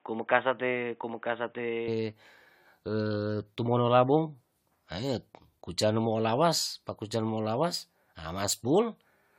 komekasate komekasa te tumonolabung aee kucano mo olawas pakucan mo olawas haa maaspul